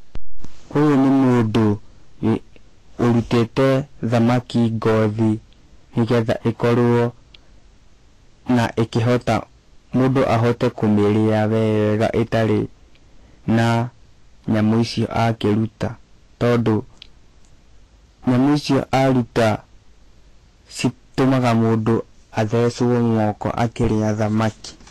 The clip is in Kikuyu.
Ũyũ nĩ mũndũ ũrutĩte thamaki ngothi nĩgetha ĩkorwo na ĩkĩhota mũndũ ahote kũmĩrĩa wega ĩtarĩ na nyamũ icio akĩruta tondũ nyamũ icio aruta citũmaga mũndũ athecwo moko akĩrĩa thamaki.